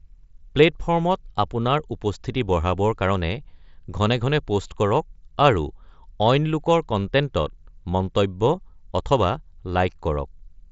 প্লেটফ'ৰ্মত আপোনাৰ উপস্থিতি বঢ়াবৰ কাৰণে ঘনে ঘনে পোষ্ট কৰক আৰু অইন লোকৰ কণ্টেণ্টত মন্তব্য অথবা লাইক কৰক।